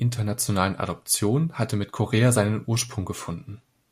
internationalen Adoption hatte mit Korea seinen Ursprung gefunden.